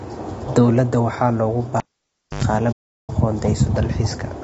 Dowladda waxaa loogu dhaqaale u qoondeyso dalxiiska.